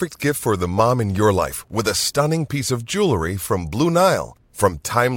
gift for the mom in your life with a stunning piece of jewelry from Blue Nile. From timeless